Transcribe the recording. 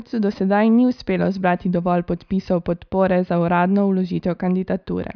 do sedaj ni uspelo zbrati dovolj podpisov podpore za uradno vložitev kandidature.